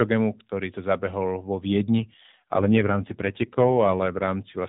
Kipčogemu, ktorý to zabehol vo Viedni, ale nie v rámci pretekov, ale v rámci